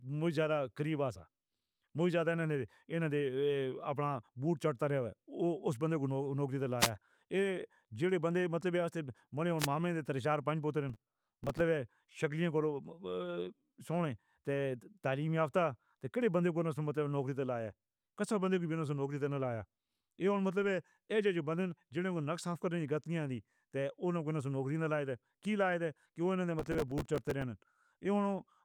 مِجھ زیادہ قریب آ سا۔ مُجھے زیادہ انہوں نے اپنا بوٹ چڑھتا ہے۔ اُس بندے کو نوکری تو لایا یہ ضلع بندے مطلب ماموں ترے شاڑھ پانچ پوتے مطلب شکلیوں کو سونے تیریم یافتہ کے بندے کو نوکری تو لایا کا بندے کو نوکری تو نہیں لایا یہ مطلب بندے نے جو نقشہ ختم ہو گیا نوکری نہ لایا کی اُنہوں نے مطلب بوتھ چارجر بنا۔